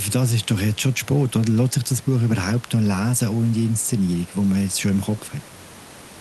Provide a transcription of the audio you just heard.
für das ist doch jetzt schon Sport. Oder lässt sich das Buch überhaupt noch lesen ohne die Inszenierung, die man jetzt schon im Kopf hat?